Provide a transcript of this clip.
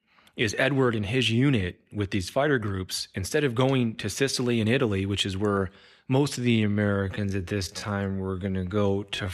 is Edward and his unit with these fighter groups, instead of going to Sicily and Italy, which is where most of the Americans at this time were going to go to